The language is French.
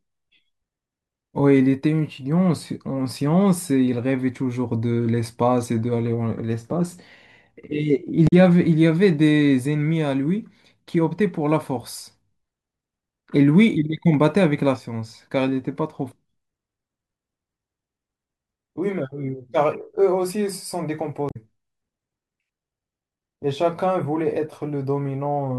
Oui, il était étudiant en, sci- en sciences et il rêvait toujours de l'espace et d'aller dans l'espace. Et il y avait, il y avait des ennemis à lui qui optaient pour la force. Et lui, il les combattait avec la science, car il n'était pas trop fort. Oui, mais oui, oui, car eux aussi se sont décomposés. Et chacun voulait être le dominant,